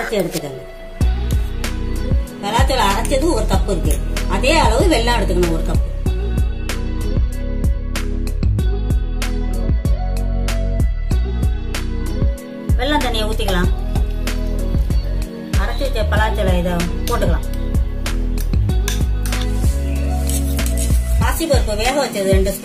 அரைச்சி எடுத்துக்கோங்க பலாச்சோளம் அரைச்சது ஒரு கப் இருக்கு அதே அளவு வெள்ளம் எடுத்துக்கணும் ஒரு கப் வெள்ளம் தண்ணியை ஊற்றிக்கலாம் அரைச்சி வச்ச பலாச்சோளம் இதை போட்டுக்கலாம் அரிசி பருப்பு வேக வச்சது ரெண்டு ஸ்பூன்